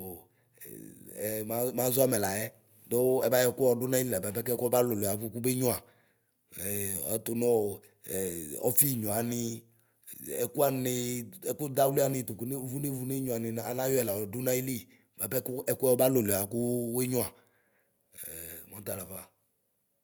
ee ɛ ɛmaʒo. Maʒɔ amɛlaɛ du ɛbayɔ ɛku ɔdu nayili la bapɛ kɔka lulia kuku benyuia. Ɛ ɔdu nɔɔ e ɔfinyuiaani, e ɛkuani tutuɛ Ku dawliani tuku nevu nevu nenyuiaani nanayɔɛ laɔdu nayili Ku ɛkuɛ ɔba luluia kuu wue nyuia ɛ mɔtalafa.